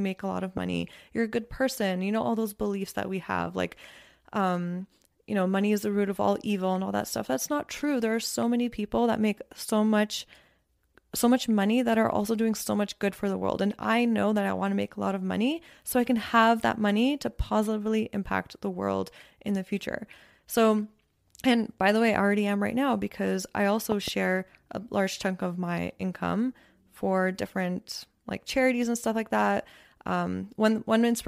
make a lot of money. You're a good person. You know all those beliefs that we have like um you know, money is the root of all evil and all that stuff. That's not true. There are so many people that make so much so much money that are also doing so much good for the world. And I know that I want to make a lot of money so I can have that money to positively impact the world in the future. So and by the way, I already am right now because I also share a large chunk of my income for different like charities and stuff like that. Um, one one